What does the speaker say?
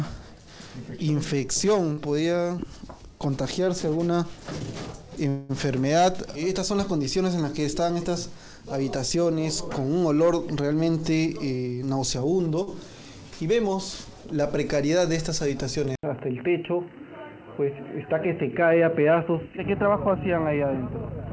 infección, podía contagiarse alguna enfermedad. Estas son las condiciones en las que están estas habitaciones con un olor realmente eh, nauseabundo y vemos la precariedad de estas habitaciones hasta el techo pues está que se cae a pedazos. qué trabajo hacían ahí adentro?